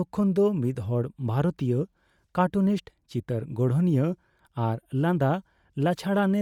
ᱞᱚᱠᱠᱷᱚᱱ ᱫᱚ ᱢᱤᱫᱦᱚᱲ ᱵᱷᱟᱨᱚᱛᱤᱭᱟᱹ ᱠᱟᱨᱴᱩᱱᱤᱥᱴ, ᱪᱤᱛᱟᱹᱨ ᱜᱚᱲᱦᱚᱱᱤᱭᱟᱹ ᱟᱨ ᱞᱟᱸᱫᱟ ᱞᱟᱪᱷᱟᱲᱟᱱᱮ